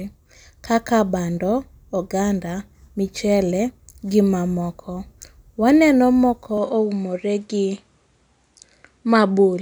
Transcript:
kaka bando, oganda, michele gimamoko. Waneno moko oumore gi mabul,